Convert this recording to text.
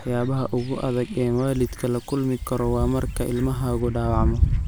Waxyaabaha ugu adag ee waalidku la kulmi karo waa marka ilmahaagu dhaawacmo.